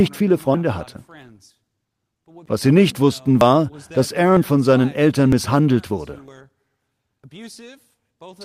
nicht viele Freunde hatte. Was sie nicht wussten war, dass Aaron von seinen Eltern misshandelt wurde.